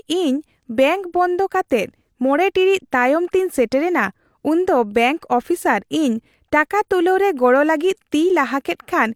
ᱤᱧ ᱵᱮᱝᱠ ᱵᱚᱱᱫ ᱠᱟᱛᱮᱜ ᱕ ᱴᱤᱲᱤᱡ ᱛᱟᱭᱚᱢ ᱛᱮᱧ ᱥᱮᱴᱮᱨᱮᱱᱟ ᱩᱱᱫᱚ ᱵᱮᱝᱠ ᱚᱯᱷᱤᱥᱟᱨ ᱤᱧ ᱴᱟᱠᱟ ᱛᱩᱞᱟᱹᱣ ᱨᱮ ᱜᱚᱲᱚ ᱞᱟᱹᱜᱤᱫ ᱛᱤᱭ ᱞᱟᱦᱟ ᱠᱮᱫ ᱠᱷᱟᱱ